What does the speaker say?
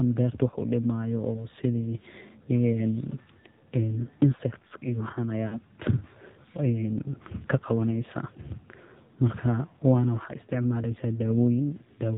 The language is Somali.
beer tuhun dhimaayo oo sidi in insects igu hanayaad oo een ka qowneysaa markaa waana waxa isticmaalaysa daawoin.